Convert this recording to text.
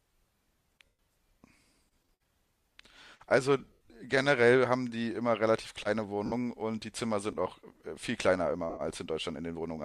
Also generell haben die immer relativ kleine Wohnungen und die Zimmer sind auch äh, viel kleiner immer als in Deutschland in den Wohnungen.